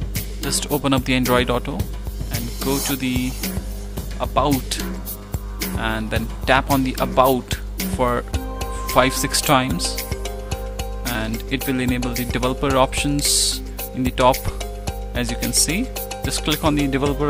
just open up the Android Auto and go to the about and then tap on the about for five six times and it will enable the developer options in the top as you can see just click on the developer